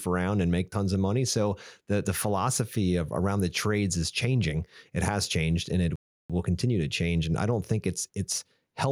around and make tons of money. So the the philosophy of around the trades is changing. It has changed and it will continue to change. And I don't think it's it's